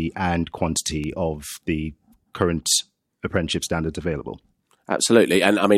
and quantity of the current apprenticeship standards available. Absolutely, and I mean